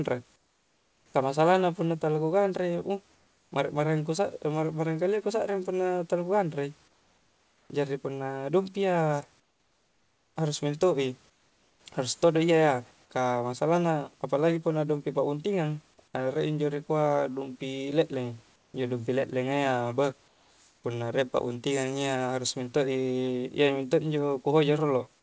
kanre' kah masalahna punna tala ku kanre' uh mara'-maraeng' ku sa' mara'-maraeng ku sa'ring punna tala ku kanre'i jari' punna dokki'a harus minto'i harus todo' iya, kah masalahna palagi punna dumpi' pa'buntingan' re' injo' dikua' dumpi' le'leng injo' dumpi le'lenga iya beh punna re' pabuntingan ya iya harus minto'i iya mi to'njo ku hoja' rolo